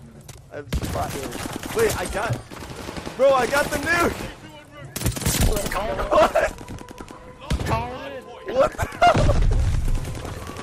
I'm spotted. Wait, I got... Bro, I got the nuke! What? What